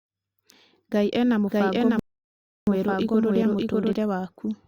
Ngai ena mũbango mwerũ igũrũ rĩa mũtũũrire waku.